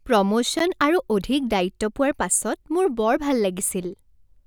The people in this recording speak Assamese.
প্ৰমোশ্যন আৰু অধিক দায়িত্ব পোৱাৰ পাছত মোৰ বৰ ভাল লাগিছিল।